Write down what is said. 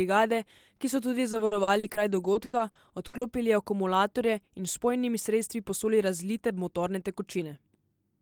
brigade, ki so tudi zavarovali kraj dogodka, odklopili akumulatorje in z vpojnimi sredstvi posuli razlite motorne tekočine.